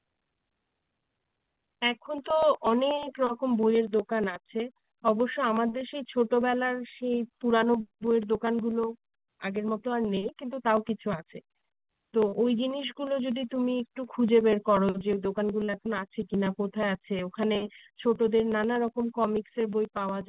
এখন তো অনেক রকম বইয়ের দোকান আছে অবশ্য আমাদের সেই ছোটবেলার সেই পুরানো বইয়ের দোকানগুলো আগের মতো আর নেই কিন্তু তাও কিছু আছে তো ওই জিনিসগুলো যদি তুমি একটু খুঁজে বের করো যে ওই দোকানগুলো এখন আছে কিনা কোথায় আছে ওখানে ছোটদের নানা রকম কমিক্সের বই পাওয়া যায়